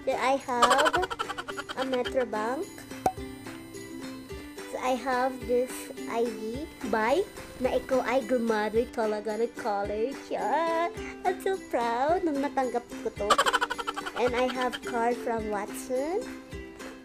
Then, I have a Metro Bank. So, I have this ID. by na ikaw ay graduate talaga ng college. Yeah. I'm so proud nung natanggap ko to. And I have card from Watson.